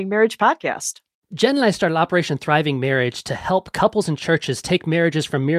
Marriage podcast. Jen and I started Operation Thriving Marriage to help couples and churches take marriages from merely